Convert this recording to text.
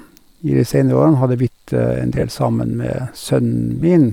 I de seinere årene har det blitt en del sammen med sønnen min.